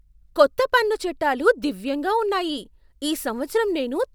కొత్త పన్ను చట్టాలు దివ్యంగా ఉన్నాయి! ఈ సంవత్సరం నేను